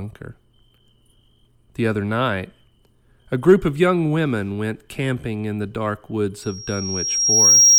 bunker. The other night, a group of young women went camping in the dark woods of Dunwich Forest.